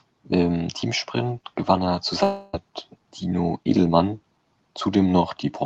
Im Teamsprint gewann er zusammen mit Tino Edelmann zudem noch die